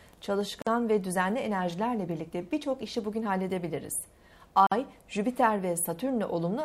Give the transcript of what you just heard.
Çalışkan ve düzenli enerjilerle birlikte birçok işi bugün halledebiliriz. Ay, Jüpiter ve Satürn'le olumlu